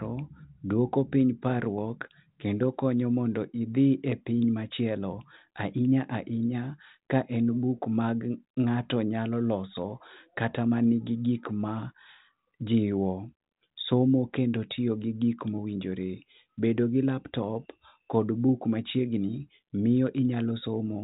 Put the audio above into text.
duoko piny parruok kendo konyo mondo idhi e piny machielo. Ahinya ahinya ka en buk ma ng'ato nyalo loso, kata man gi gik ma jiwo. Somo kendo tiyo gi gik mowinjore. Bedo gi laptop kod buk machiegni miyo inyalo somo.